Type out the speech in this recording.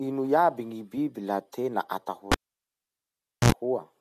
Ino iaby gny biby la tena atahoranao nahoa?